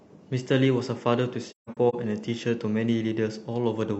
Mister Lee was a father to Singapore and a teacher to many leaders all over the